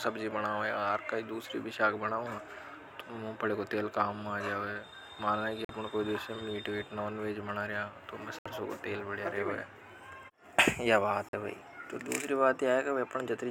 यह बात है वह तो दूसरी बात यह है कि अपने जत्री